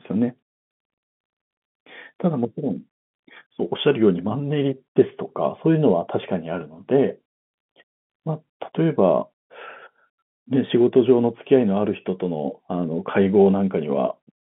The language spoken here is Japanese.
すよね。ただもちろん、そう、おっしゃるようにマンネリですとか、そういうのは確かにあるので、まあ、例えば、ね、仕事上の付き合いのある人との、あの、会合なんかには、